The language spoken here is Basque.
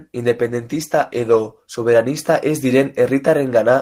independentista edo soberanista ez diren herritarrengana